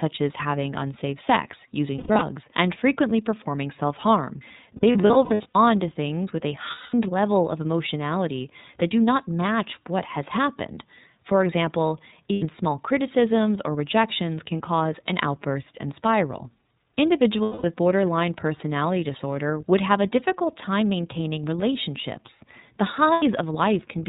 such as having unsafe sex, using drugs, and frequently performing self harm. They will respond to things with a heightened level of emotionality that do not match what has happened. For example, even small criticisms or rejections can cause an outburst and spiral individuals with borderline personality disorder would have a difficult time maintaining relationships. The highs of life can